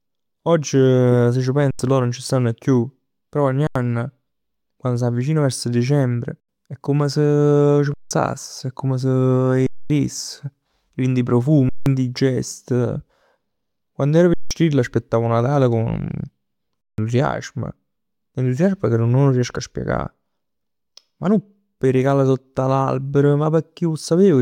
Oggi si ci pens, loro nun c' stann chiù, però ogni anno quann s'avvicina verso Dicembre è come se c' pensass, è come se 'e veress. Dint 'e profum, dint 'e gest. Quann ero piccirill aspettav 'o Natale cu entusiasmo. Entusiasmo che non t' riesco a spiegà. Ma non p' 'e regal sott 'a l'albero, ma pecchè 'o sapev